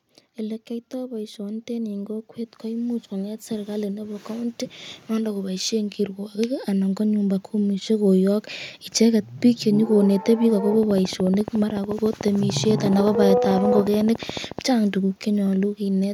Elee kiyoito boishonitet nii en kokwet koimuch kong'et serikali nebo county [c s] nondon koboishen kirwokik anan ko nyumba kumi koyok icheket biik chenyokonete biik akobo boishonik maran kobo temishet anan kobaetab ing'okenik, chang tukuk chenyolu kineet